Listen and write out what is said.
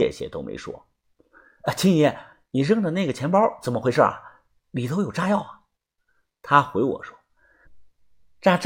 谢都没说。啊，青爷，你扔的那个钱包怎么回事啊？里头有炸药啊？他回我说：“炸这